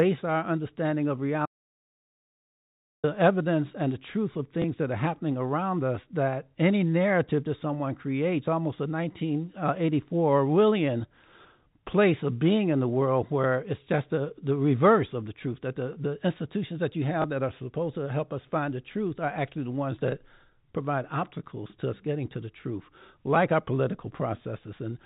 base our understanding of reality the evidence and the truth of things that are happening around us, that any narrative that someone creates, almost a 1984 Orwellian place of being in the world where it's just the the reverse of the truth, that the, the institutions that you have that are supposed to help us find the truth are actually the ones that provide obstacles to us getting to the truth, like our political processes and